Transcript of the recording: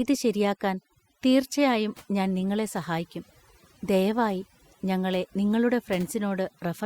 ഇത് ശെരിയാക്കാൻ തീർച്ചയായും ഞാൻ നിങ്ങളെ സഹായിക്കും. ദയവായി ഞങ്ങളെ നിങ്ങളുടെ ഫ്രണ്ട്സിനോട് റഫർ